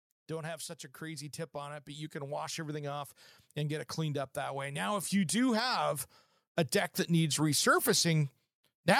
Don't have such a crazy tip on it, but you can wash everything off and get it cleaned up that way. Now, if you do have a deck that needs resurfacing, Now's